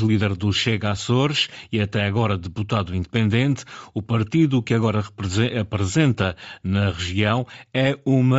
ex-líder do Chega Açores e até agora deputado independente, o partido que agora apresenta na região é uma